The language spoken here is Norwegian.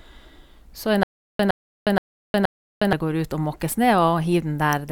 Så i bare går ut og måker snø og hiver den der